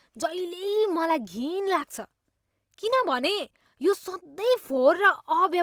जहिल्यै मलाई घिन लाग्छ किनभने यो सधैँ फोहोर र